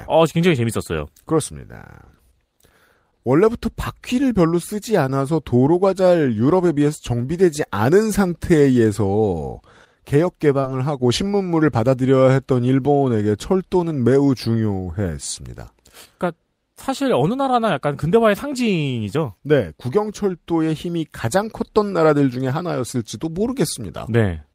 어, 굉장히 재밌었어요. 그렇습니다. 원래부터 바퀴를 별로 쓰지 않아서 도로가 잘 유럽에 비해서 정비되지 않은 상태에서 개혁 개방을 하고 신문물을 받아들여야 했던 일본에게 철도는 매우 중요했습니다. 그러니까 사실 어느 나라나 약간 근대화의 상징이죠. 네, 국영철도의 힘이 가장 컸던 나라들 중에 하나였을지도 모르겠습니다. 네.